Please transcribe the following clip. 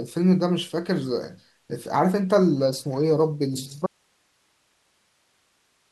الفيلم ده مش فاكر عارف أنت ال- اسمه إيه يا ربي سبايدر